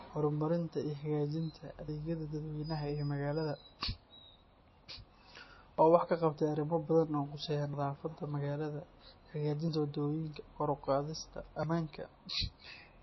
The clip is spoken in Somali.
horumarinta iyo hagaajinta adeegyada dadweynaha ee magaalada. Waxaa uu wax ka qabtay arrimo badan oo quseeya nadaafadda magaalada, hagaajinta wadooyinka, kor u qaadista ammaanka,